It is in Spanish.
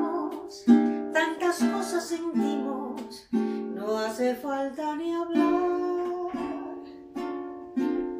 tantas cosas sentimos no hace falta ni hablar